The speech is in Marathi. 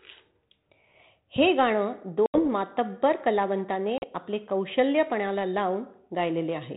हे गाणं दोन मातब्बर कलावंताने आपले कौशल्यपणाला लावून गायलेले आहे